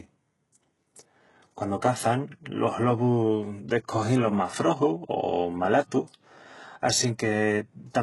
Quandu caçan, los lobus descogin los más froxus o malatus, assinque